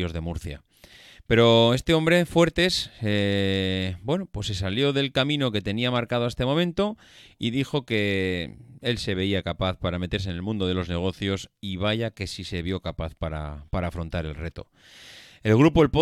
de Murcia. Pero este hombre, Fuertes, eh, bueno, pues se salió del camino que tenía marcado hasta este momento y dijo que él se veía capaz para meterse en el mundo de los negocios y vaya que sí se vio capaz para, para afrontar el reto. El grupo El